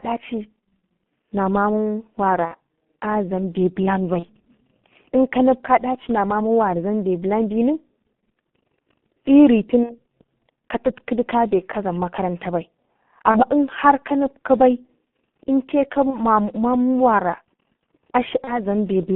adaci na mamuwara a dlam be blanbai inka nepki adaci na mamu wara dlambe blanbinen iritin katatkidu kabe ka dlam makaranta bai amma in har ka nep kibai inkeka mamu wara akshi dlam be